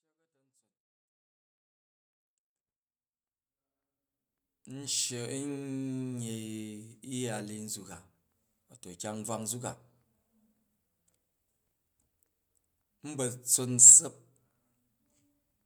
shek a̱ta̱ntron nshek n yai ryali nzuk a wato kyang nbrak nzuk, nba bot nsaap,